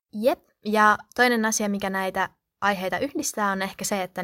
Jep, ja toinen asia, mikä näitä aiheita yhdistää, on ehkä se, että